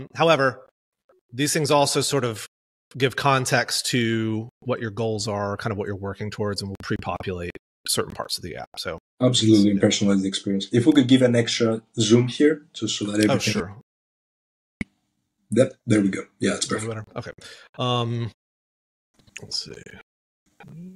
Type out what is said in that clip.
however, these things also sort of give context to what your goals are, kind of what you're working towards, and will pre-populate certain parts of the app. So absolutely yeah. personalized experience. If we could give an extra zoom here, just so that oh, everything. Oh sure. Yep, there we go. Yeah, it's perfect. Okay. Um, let's see.